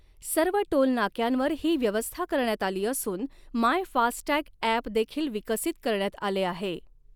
सर्व टोलनाक्यांवर ही व्यवस्था करण्यात आली असून माय फास्टटॅगऐप देखील विकसित करण्यात आले आहे.